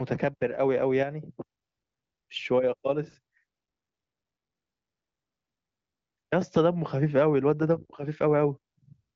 متكبر قوي قوي يعني شويه خالص يا اسطى دمه خفيف قوي الواد ده دمه خفيف قوي قوي